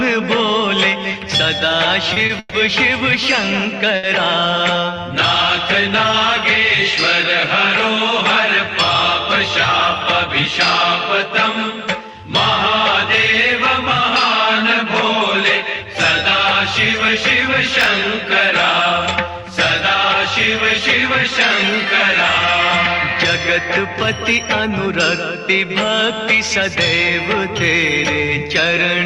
बोले सदा शिव शिव शंकरा नाथ नागेश्वर हरो हर पाप शाप अभिशाप तम शिव शंकरा जगतपति अनुरक्ति भक्ति सदैव तेरे चरण